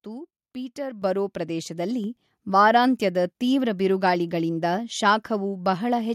Peterborough ಪ್ರದೇಶದಲ್ಲಿ ವಾರಾಂತ್ಯದ ತೀವ್ರ ಬಿರುಗಾಳಿಗಳಿಂದ ಶಾಖವು ಬಹಳ